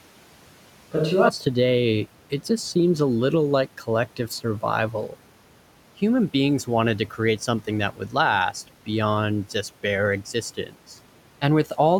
But to us today, it just seems a little like collective survival. Human beings wanted to create something that would last beyond just bare existence. And with all